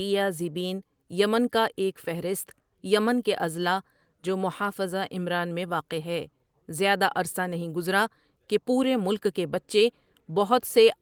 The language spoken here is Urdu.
ذيبين یمن کا ایک فہرست یمن کے اضلاع جو محافظہ عمران میں واقع ہے زیادہ عرصہ نہیں گزرا کہ پورے ملک کے بچے بہت سے